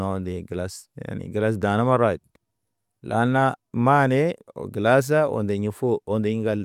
no de glas. Yani glas dana marwayd, lana mane oo glasa ɔndiŋ fo, ɔndiŋ ŋgal